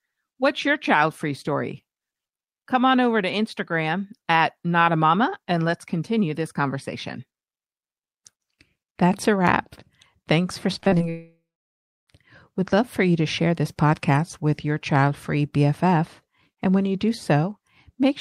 What's your child free story? Come on over to Instagram at Not a Momma and let's continue this conversation. That's a wrap. Thanks for spending your Would love for you to share this podcast with your child free BFF. And when you do so, make